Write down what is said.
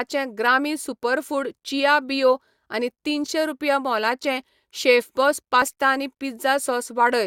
मोलाचें ग्रामी superfood chia बियो आनी तिनशे रुपया मोलाचें शेफबॉस पास्ता आनी पिझ्झा सॉस वाडय.